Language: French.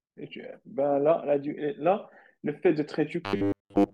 et, et tu- ben, là, là, du- et là, le fait de te rééduquer, je trouve que